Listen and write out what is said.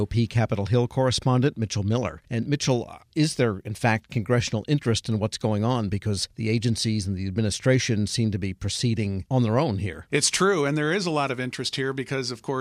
Capitol Hill correspondent Mitchell Miller. And Mitchell, uh, is there, in fact, congressional interest in what's going on because the agencies and the administration seem to be proceeding on their own here? It's true. And there is a lot of interest here because, of course,